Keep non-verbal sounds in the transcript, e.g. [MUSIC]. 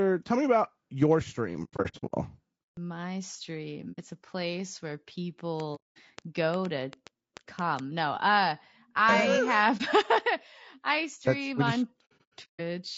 tell me about your stream first of all. My stream. It's a place where people go to come. No, uh I have [LAUGHS] I stream on Twitch.